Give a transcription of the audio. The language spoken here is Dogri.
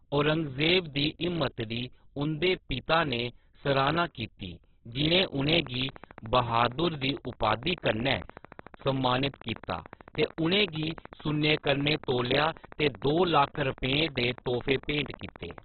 औरंगज़ेब दी हिम्मत दी उं'दे पिता ने सराह्‌ना कीती, जि'नें उ'नेंगी बहादुर दी उपाधि कन्नै सम्मानत कीता ते उ'नें गी सुन्ने कन्नै तोलेआ ते दो लक्ख रपेंऽ दे तोह्‌फे भेंट कीते ।